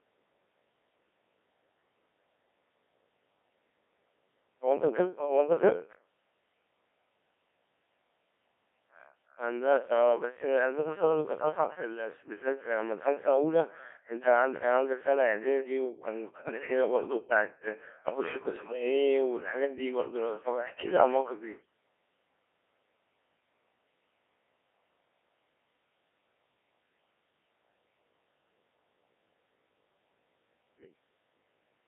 هو انت طب هو انت طب هندسة اه بس هندسة برضو كانت أصعب في ال... بالذات لما دخلت سنة أولى أنت عندك كان عندك سنة إعدادي وكان كان الحيرة برضو بتاعت أخش قسم إيه والحاجات دي برضو فاحكي لي على المواقف دي